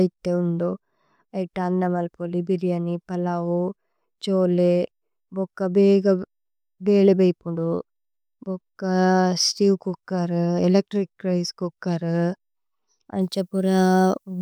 ഇദ്ദേ ഉന്ദു ഐത അന്ന മല്പോലി। ബിര്യനി പലൌ ഛോലേ ബോക ബേഗ ബേലേബേ। ഇപ്പുന്ദു ബോക steel cooker electric rice. Cooker അന്ജപുര്